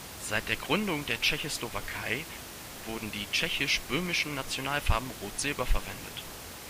Seit der Gründung der Tschechoslowakei wurden die tschechisch-böhmischen Nationalfarben rot-silber verwendet.